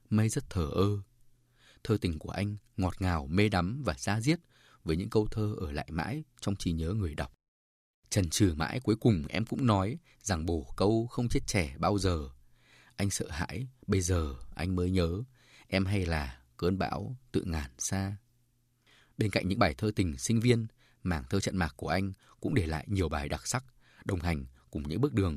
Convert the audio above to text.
Mây rất thờ ơ. Thơ tình của anh ngọt ngào, mê đắm và xa diết với những câu thơ ở lại mãi trong trí nhớ người đọc. Trần trừ mãi cuối cùng em cũng nói rằng bổ câu không chết trẻ bao giờ. Anh sợ hãi, bây giờ anh mới nhớ, em hay là cơn bão tự ngàn xa. Bên cạnh những bài thơ tình sinh viên, mảng thơ trận mạc của anh cũng để lại nhiều bài đặc sắc, đồng hành cùng những bước đường